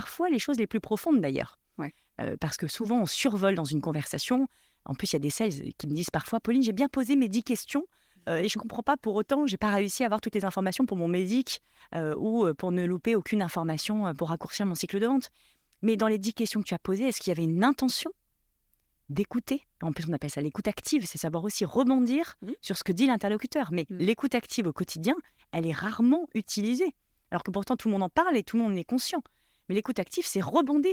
parfois les choses les plus profondes d'ailleurs. Euh, parce que souvent, on survole dans une conversation. En plus, il y a des sales qui me disent parfois, Pauline, j'ai bien posé mes dix questions. Euh, et je ne comprends pas pour autant, j'ai pas réussi à avoir toutes les informations pour mon médic ou pour ne louper aucune information pour raccourcir mon cycle de vente. Mais dans les dix questions que tu as posées, est-ce qu'il y avait une intention d'écouter. En plus, on appelle ça l'écoute active, c'est savoir aussi rebondir mmh. sur ce que dit l'interlocuteur. Mais mmh. l'écoute active au quotidien, elle est rarement utilisée. Alors que pourtant, tout le monde en parle et tout le monde en est conscient. Mais l'écoute active, c'est rebondir,